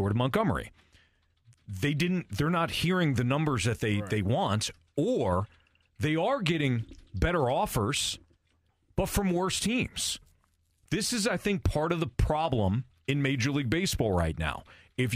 Jordan Montgomery. They didn't they're not hearing the numbers that they, right. they want, or they are getting better offers, but from worse teams. This is, I think, part of the problem in Major League Baseball right now if